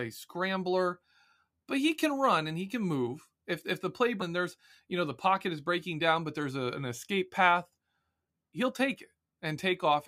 a scrambler, but he can run and he can move. If, if the play and there's, you know, the pocket is breaking down, but there's a, an escape path, he'll take it and take off